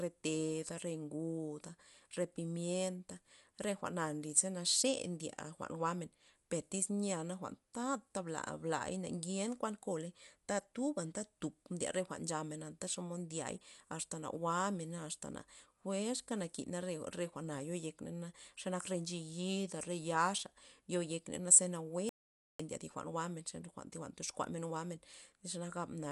teda re nguda, re pimienta, re jwa'na nly ze naxe ndya jwa'n jwa'men, per tyz nya jwa'n tata bla- bla na ngenta koley tata tuba anta tuk' ndye re jwa'n nchamen anta xomod ndiay asta na jwa'mena asta fuerka nakina re- re jwa'na yo yekney na xenak re ncheyida re yaxa' yo yek ney ze nawue ndye thi jwa'n jwa'men xe thi jwa'n toxkuamen xe nak gabmen na